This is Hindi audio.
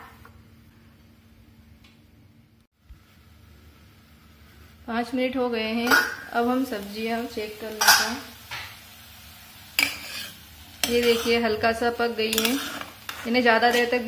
पाँच मिनट हो गए हैं अब हम सब्जियां चेक कर लेते हैं ये देखिए हल्का सा पक गई है इन्हें ज़्यादा देर तक